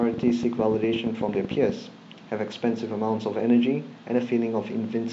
majority seek validation from their peers have expansive amounts of energy and a feeling of invincibility